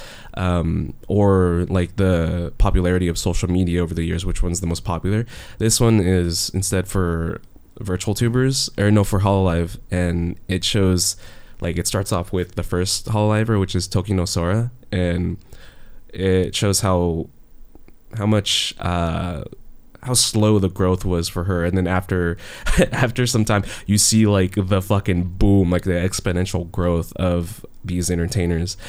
um, or like the popularity of social media over the years, which one's the most popular. This one is instead for virtual tubers, or no, for Hololive, and it shows like it starts off with the first Hololiver, which is Tokino Sora, and it shows how how much uh, how slow the growth was for her and then after after some time you see like the fucking boom like the exponential growth of these entertainers